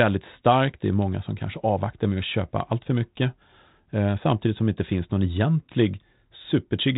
väldigt starkt, det är många som kanske avvaktar med att köpa allt för mycket. Eh, samtidigt som det inte finns någon egentlig supertrigger